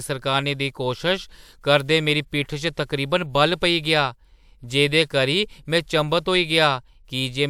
सरकाने दी कोशश करदे मेरी पिट्ठी च तकरीबन बल पेई गेआ, जेह्दे करी में चंभत होई गेआ की जे